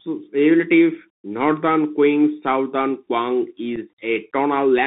relative Northern Qiang, Southern Qiang is a tonal